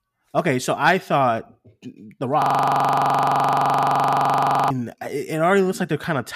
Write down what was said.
Okay, so I thought The Rock mean, it already looks like they're kind of